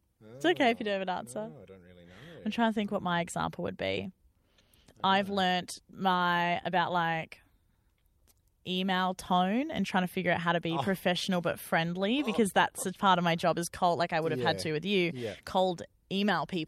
Oh, it's okay if you don't have an answer. No, I don't really know. I'm trying to think what my example would be. Uh, I've learnt my about like email tone and trying to figure out how to be oh. professional but friendly oh. because that's a part of my job is cold like I would have yeah. had to with you yeah. cold email